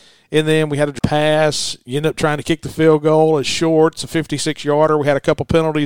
And then we had a pass. You end up trying to kick the field goal. It's short. It's a 56 yarder. We had a couple penalties